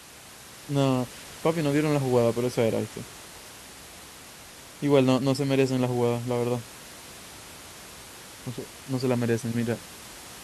No, papi, no vieron la jugada, pero eso era, ¿viste? Igual no, no se merecen las jugadas, la verdad. No se, no se la merecen. Mira,